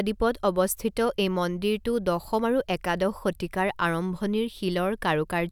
দ্বীপত অৱস্থিত এই মন্দিৰটো দশম আৰু একাদশ শতিকাৰ আৰম্ভণিৰ শিলৰ কাৰুকাৰ্যৰে